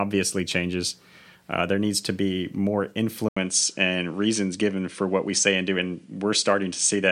obviously changes. Uh, there needs to be more influence and reasons given for what we say and do. And we're starting to see that